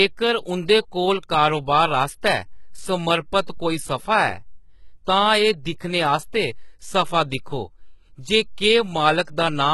जेकर उंʼदे कोल कारोबार आस्तै समर्पत कोई सफा है, तां एह्‌‌ दिक्खने आस्तै सफा दिक्खो जे केह्‌‌ मालक दा